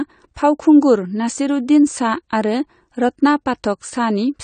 फावखुंगुर नासीरुद्दीन शाह आरो रत्ना पाठक शाहनि